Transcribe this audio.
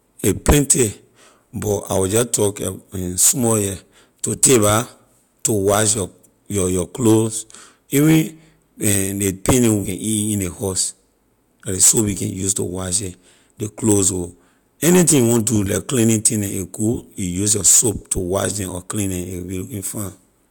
a plenty but I will jeh talk small here to take bath to wash your you’re your clothes even ley pan neh we can eat in in ley house la ley soap we can use to wash it ley clothes ho anything you want do like cleaning thing neh a good you use your soap to wash them or clean them a can be looking fine.